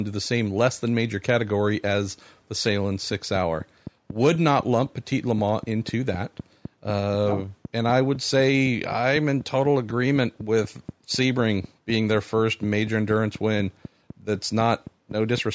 into the same less than major category as the Sahlen six hour? Would not lump Petit Le Mans into that. Uh, no. And I would say I'm in total agreement with Sebring being their first major endurance win. That's not no